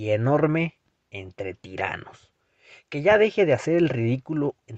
y enorme entre tiranos que ya deje de hacer el ridículo en